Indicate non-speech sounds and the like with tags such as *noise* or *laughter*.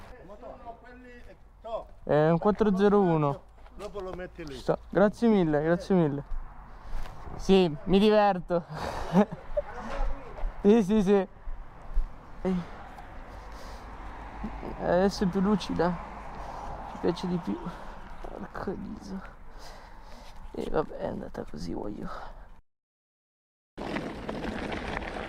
quelli... È un 401. Dopo lo metti lì. Grazie mille, grazie mille. Sì, mi diverto. *laughs* sì, sì, sì adesso è più lucida mi piace di più porca e vabbè è andata così voglio